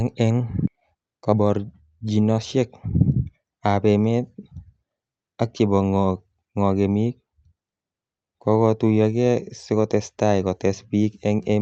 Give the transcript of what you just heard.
eng kaborjinoshek ab emet ak chebo ngokemik kokotuyokei sikotestai kotes bik eng